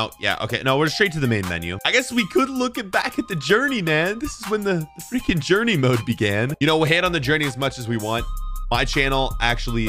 yeah, okay. No, we're straight to the main menu. I guess we could look at back at the journey, man. This is when the, the freaking journey mode began. You know, we'll hate on the journey as much as we want my channel actually